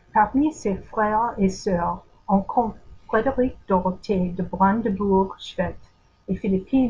Parmi ses frères et soeurs, on compte Frédérique-Dorothée de Brandebourg-Schwedt et Philippine